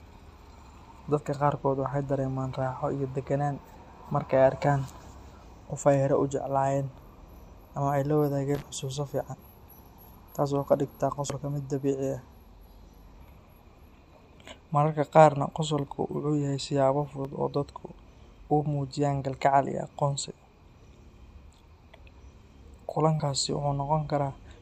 Dadka qaarkood waxay dareemaan raaxo iyo daganaan marka ay arkaan qof ay horey u jeclaayeen ama ay la wadaageen xusuuso fiican, taas oo ka dhigta qosolka mid dabiici ah. Mararka qaarna, qosolku wuxuu yahay siyaabo fudud oo dadku ugu muujiyaan kalgacal iyo aqoonsi. Kulankaasi wuxuu noqon karaa